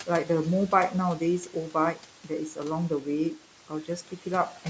like the Mobike nowadays O bike that is along the way I'll just pick it up